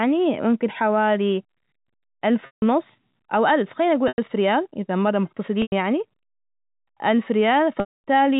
يعني ممكن حوالي ، آلف ونص أو ألف، خلينا نجول ألف ريال، إذا مرة مقتصدين يعني. ألف ريال، فبالتالي